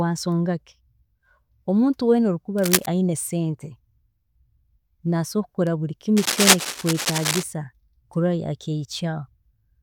habwensongaki, omuntu weena okuba ayine sente, asobola kukora buri kintu kyoona ekikwetagisa kurola nti yakyehikyaaho,